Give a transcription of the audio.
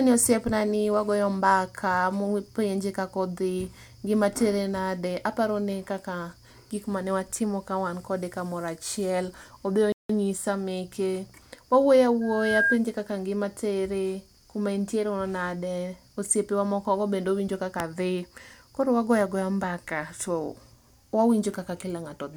osiepna ni wagoyo mbaka apenje kaka odhi, ngima tere nade aparone gik manewatimo kawan kamoro achiel enbe onyisa meke, wawuoyo awuoya apenje kaka ngima tere, kuma en tiere ni nade, osiepewa moko be owinjo kaka dhiii, koro wagoya goya mbaka to wawinjo kaka kila ngato